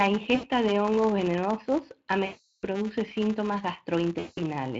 ingesta de hongos venenosos a produce síntomas gastrointestinales.